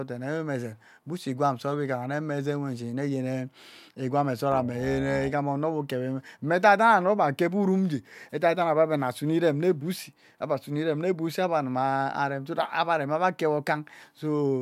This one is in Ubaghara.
dene nweme ezen buosy is gwan sot mme nnwe me ezen we ishini mme yene igwamm sot me meyen igom ono we kevi, me edan edan ano be a kevi uzum edan edam abe nna sume nwe abe rem nne buosy ebesune irem ne buosy abe mme rem so that aremi ebe kewo kang so